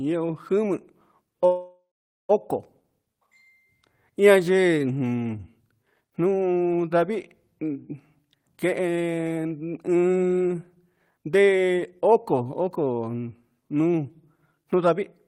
jomi, oko, ian yen nuu ndavii ken uun ndee oko, oko uun nudavii.